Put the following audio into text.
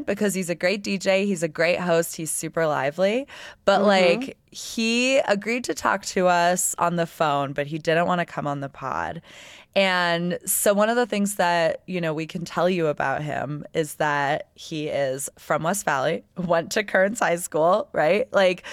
because he's a great DJ, he's a great host, he's super lively. But mm-hmm. like he agreed to talk to us on the phone, but he didn't want to come on the pod. And so one of the things that, you know, we can tell you about him is that he is from West Valley, went to Kearns High School, right? Like